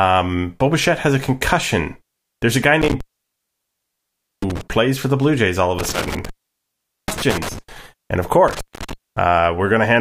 Um, Bo Bichette has a concussion. There's a guy plays for the Blue Jays all of And of course, uh, we're going to hand